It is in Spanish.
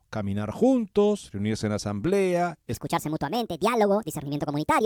caminar juntos, reunirse en asamblea, escucharse mutuamente, diálogo, discernimiento comunitario,